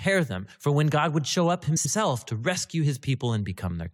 them for when God would show up himself to rescue his people and become their